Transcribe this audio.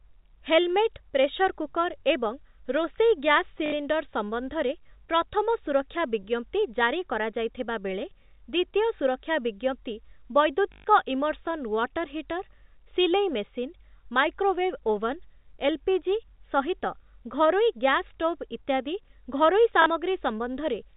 Helmet, pressure cooker ଏବଂ ରୋଷେଇ gas cylinder ସମ୍ବନ୍ଧରେ ପ୍ରଥମ ସୁରକ୍ଷା ବିଜ୍ଞପ୍ତି ଜାରି କରା ଯାଇଥିବା ବେଳେ ଦ୍ୱିତୀୟ ସୁରକ୍ଷା ବିଜ୍ଞପ୍ତି ବୈଦ୍ୟୁତିକ ଇମର୍ସନ୍ ୱାଟର୍ ହିଟର୍, ସିଲେଇ ମେସିନ୍, ମାଇକ୍ରୋୱେଭ୍ ଓଭନ, ଏଲ୍‌.ପି.ଜି. ସହିତ ଘରୋଇ ଗ୍ୟାସ୍ ଷ୍ଟୋଭ୍ ଇତ୍ୟାଦି ଘରୋଇ ସାମଗ୍ରୀ ସମ୍ବନ୍ଧରେ